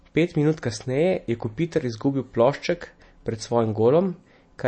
Pet minut kasneje je Kopitar izgubil plošček pred svojim golom,